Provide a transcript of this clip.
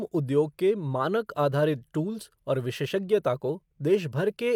उद्योग के मानक आधारित टूल्स और विशेषज्ञता को देशभर के